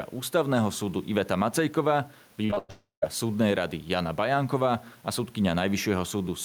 Ústavného súdu Iveta Macejková, bývalá šéfka súdnej rady Jana Bajánková a súdkynia Najvyššieho súdu